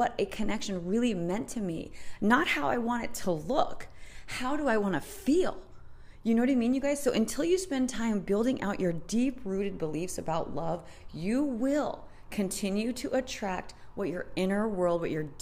a connection really meant to me, not how I want it to look. How do I want to feel? You know what I mean, you guys? So until you spend time building out your deep rooted beliefs about love, you will Continue to attract what your inner world, what your